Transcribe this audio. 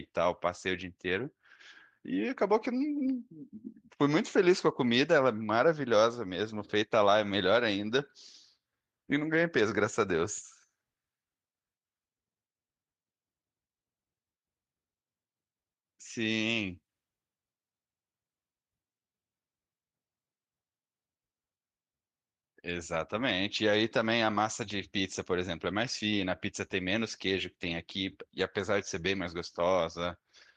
e tal, passei o dia inteiro. E acabou que eu não... fui muito feliz com a comida, ela é maravilhosa mesmo, feita lá é melhor ainda. E não ganhei peso, graças a Deus. Sim. Exatamente. E aí também a massa de pizza, por exemplo, é mais fina, a pizza tem menos queijo que tem aqui, e apesar de ser bem mais gostosa.